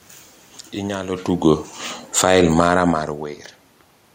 inyalo tugo fail mara mar wer